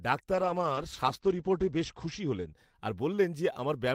doctor আমার স্বাস্থ্য রিপোর্টে বেশ খুশি হলেন আর বললেন যে আমার